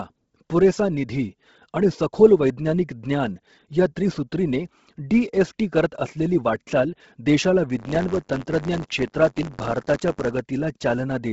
पुरेसा निधी, आणि सखोल वैज्ञानिक ज्ञान या त्रिसूत्रीने डीएसटी करत असलेली वाटचाल देशाला विज्ञान व तंत्रज्ञान क्षेत्रातील भारताच्या प्रगतीला चालना